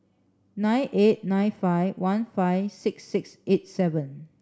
nine eight nine five one five six six eight seven